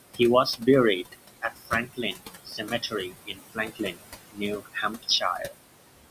He was buried at Franklin Cemetery in Franklin, New Hampshire.